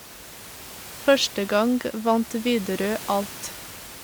Første gang vant Widerøe alt.